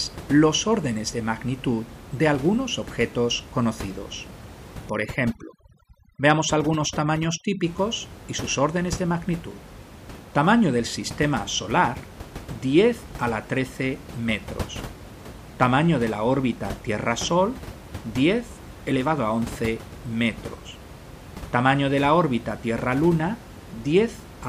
los órdenes de magnitud de algunos objetos conocidos. Por ejemplo, veamos algunos tamaños típicos y sus órdenes de magnitud. Tamaño del sistema solar 10 a la 13 metros. Tamaño de la órbita Tierra-Sol 10 elevado a 11 metros. Tamaño de la órbita Tierra-Luna 10 a